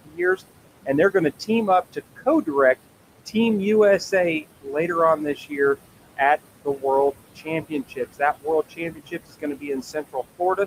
the years. And they're going to team up to co direct Team USA later on this year at the World Championships. That World Championships is going to be in Central Florida,